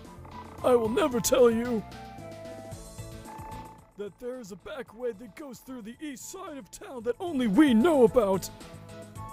I will never tell you that there is a back way that goes through the east side of town that only we know about.